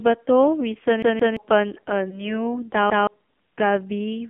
Gilberto recently opened a new Dak Galbi